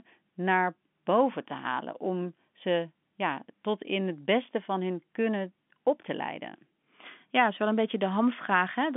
naar boven te halen? Om ze ja, tot in het beste van hun kunnen op te leiden? Ja, is wel een beetje de hamvraag. Hè?